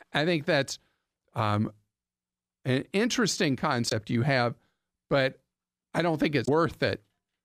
I think that's um, an interesting concept you have, but I don't think it's worth it